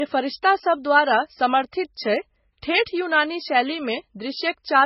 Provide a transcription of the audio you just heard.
फरिश्तासब द्वारा समर्थित छै, ठेठ यूनानी शैलीमे दृश्यक चारू